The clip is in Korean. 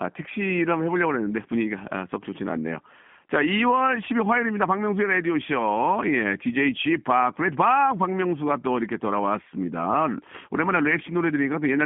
아, 택시를 한번 해보려고 했는데 분위기가 아, 썩 좋진 않네요. 자, 2월 10일 화요일입니다. 박명수의 라디오쇼. 예, DJ G 박, 그레이트 박, 박명수가 또 이렇게 돌아왔습니다. 오랜만에 렉시 노래 들으니까 또 옛날